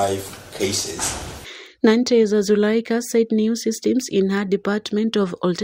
cases Nantes Azulaika said new systems in her Department of